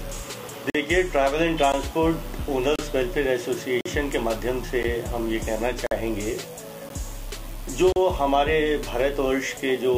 देखिए travel and transport owners welfare association के माध्यम से हम ये कहना चाहेंगे जो हमारे भारतवर्ष के जो